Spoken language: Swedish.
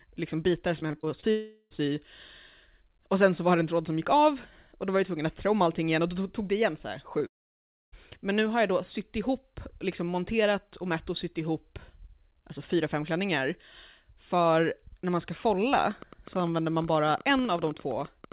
liksom bitar som jag höll på att sy sy. Och sen så var det en tråd som gick av och då var jag tvungen att trä om allting igen och då tog det igen så här sju Men nu har jag då sytt ihop, liksom monterat och mätt och sytt ihop alltså fyra, fem klänningar. För när man ska folla så använder man bara en av de två